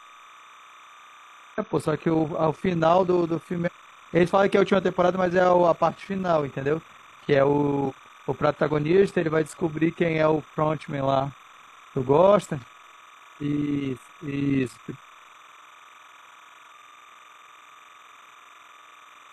só que o, ao final do, do filme Eles falam que é a última temporada, mas é a, a parte final, entendeu? Que é o, o protagonista, ele vai descobrir quem é o frontman lá. Tu gosta? Isso, isso,